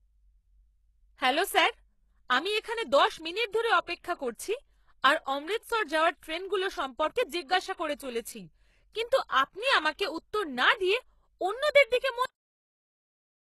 Hello sir! আমি এখানে দশ মিনিট ধরে অপেক্ষা করছি আর অমৃতসর যাওয়ার ট্রেনগুলো সম্পর্কে জিজ্ঞাসা করে চলেছি কিন্তু আপনি আমাকে উত্তর না দিয়ে অন্যদের দিকে মন